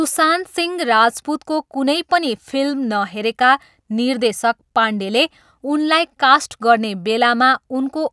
सुशान्त सिंह राजपुतको कुनै पनि फिल्म नहेरेका निर्देशक पाण्डेले उनलाई कास्ट गर्ने बेलामा उनको